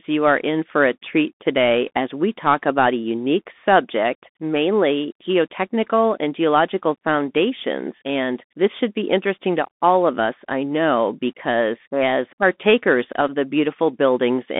you are in for a treat today as we talk about a unique subject, mainly geotechnical and geological foundations. And this should be interesting to all of us, I know, because as partakers of the beautiful buildings